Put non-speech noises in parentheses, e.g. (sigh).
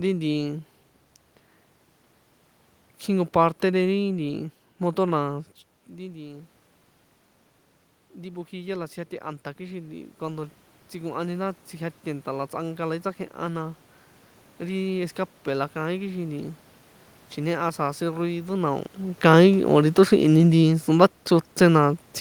ri nti kji nko parte de ri nti motor na ri nti ri bujilla la tsjiateha nṭa̱, kixin nti cuando tsikohani ndá tsikiate inṭa̱ la tsꞌanka la í tsꞌakjehan, na ri escape, la kaín kixin nti chji̱ñeha tsjasin (noise) na o̱ kaín o̱ ri ṭoxrihini nti tsondáchro tsén na tsjinkihini